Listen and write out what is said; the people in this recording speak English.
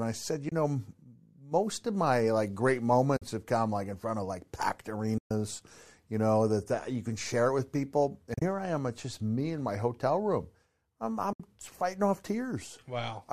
I said, you know, most of my like great moments have come like in front of like packed arenas, you know, that, that you can share it with people. And here I am, it's just me in my hotel room. I'm, I'm fighting off tears. Wow.